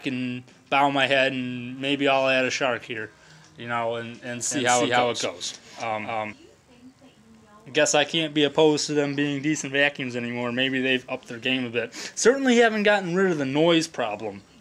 and bow my head and maybe I'll add a shark here, you know, and and see how it goes. Um, guess I can't be opposed to them being decent vacuums anymore. Maybe they've upped their game a bit. Certainly haven't gotten rid of the noise problem